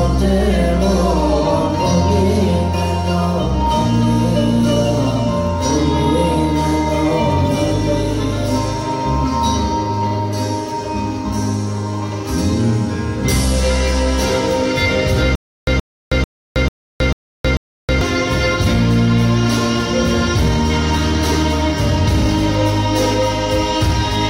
ποτέ